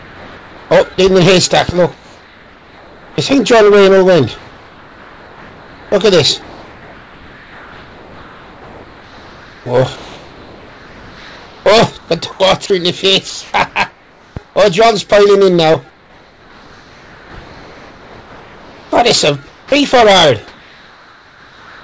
Oh, in the haystack, look. Do you think John Wayne will win? Look at this. Oh. Oh, got the water in the face. oh, John's piling in now. God, it's a free for all.